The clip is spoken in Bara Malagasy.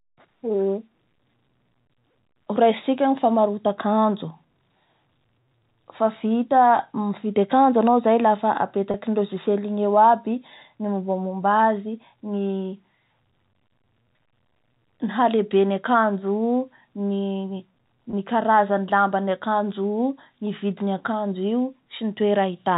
Eeee! Horaisintsika ny famarota ankanjo fa vita mi-mividy akanjo enao zay dafa apetaky ny logicielle eo aby ny mombamomba azy, ny halehibe ny ankanjo io, ny karazan'ny lamaban'ny akanjo io, ny vidiny akajo io sy ny toera ahita